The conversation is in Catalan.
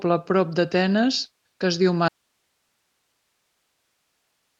prop d'Atenes que es diu hi